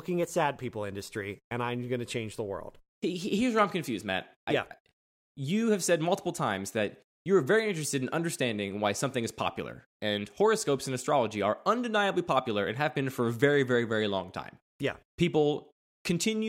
looking at sad people industry, and I'm going to change the world. Here's where I'm confused, Matt. Yeah. I, you have said multiple times that you are very interested in understanding why something is popular, and horoscopes and astrology are undeniably popular and have been for a very, very, very long time. Yeah. People continue